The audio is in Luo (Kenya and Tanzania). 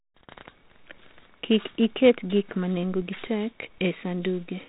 Kik iket gik ma nengogi tek e sanduge.